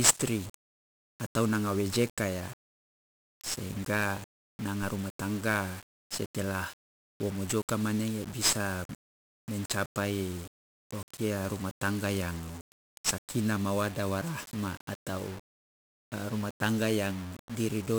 istri atau nanga wejeka ya, sehingga nanga rumah tangga setelah wo mojoka mane bisa mencapai o kia rumah tangga yang sakinah mawaddah warahmah atau rumah tangga yang diridhoi